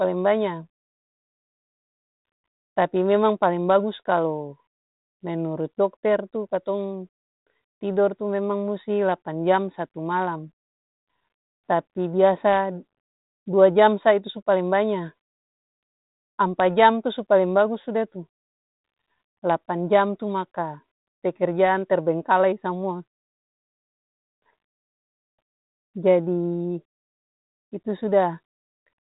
paleng banya. Tapi memang paling bagus kalu menurut dokter tuh katong tidor tuh memang musti lapan jam satu malam. Tapi biasa dua jam sa itu su paleng banya, ampa jam tuh su paleng bagus suda tuh, lapan jam tuh maka pekerjaan terbengkalai samua. Jadi itu suda